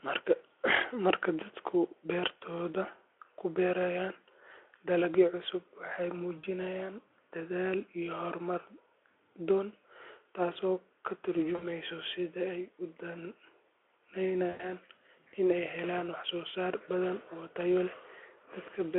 Marka dadku beertooda ku beerayaan dalagyo cusub, waxay muujinayaan dadaal iyo horumar doon, taasoo ka tarjumaysa sida ay u danaynayaan in ay helaan wax-soo-saar badan oo tayo leh. Dadka